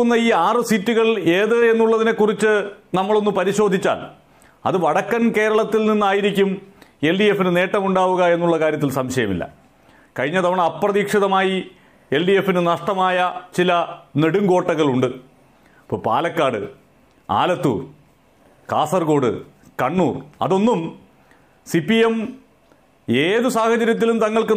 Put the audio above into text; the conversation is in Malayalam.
ഈ ആറ് സീറ്റുകൾ ഏത് എന്നുള്ളതിനെക്കുറിച്ച് നമ്മളൊന്ന് പരിശോധിച്ചാൽ അത് വടക്കൻ കേരളത്തിൽ നിന്നായിരിക്കും എൽ ഡി എഫിന് നേട്ടമുണ്ടാവുക എന്നുള്ള കാര്യത്തിൽ സംശയമില്ല കഴിഞ്ഞ തവണ അപ്രതീക്ഷിതമായി എൽ ഡി എഫിന് നഷ്ടമായ ചില നെടുങ്കോട്ടകളുണ്ട് ഇപ്പോൾ പാലക്കാട് ആലത്തൂർ കാസർഗോഡ് കണ്ണൂർ അതൊന്നും സി പി എം ഏത് സാഹചര്യത്തിലും തങ്ങൾക്ക്